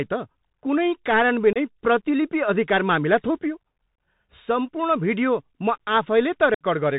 त कुनै कारणबिनै प्रतिलिपि अधिकार मामिला थोपियो। सम्पूर्ण भिडियो म आफैले त रेकर्ड